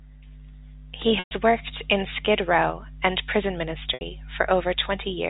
He has worked in skid row and prison ministry for over twenty